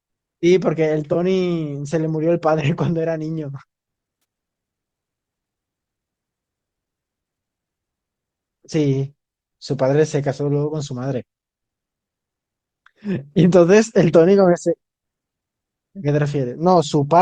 sí, porque el Tony se le murió el padre cuando era niño. Sí, su padre se casó luego con su madre. Y entonces el Tony como ese, ¿a qué te refieres? No, su